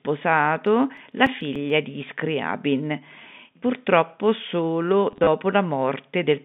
sposato la figlia di Scriabin, purtroppo solo dopo la morte del